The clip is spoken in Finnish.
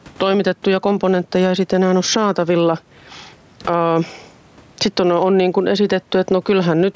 toimitettuja komponentteja ei sitten enää ole saatavilla. Sitten on, on niin kuin esitetty, että no kyllähän